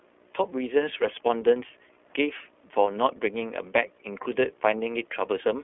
top reasons respondents gave for not bringing A bag included finding IT troublesome